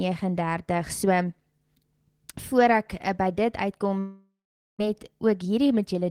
139. So ehm, voor ek eh, by dit uitkom, net ook hierdie met julle